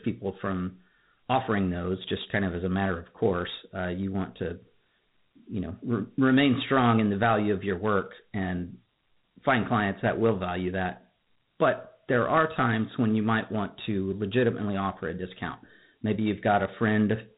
people from offering those just kind of as a matter of course. Uh, you want to, you know, re- remain strong in the value of your work and find clients that will value that. But there are times when you might want to legitimately offer a discount. Maybe you've got a friend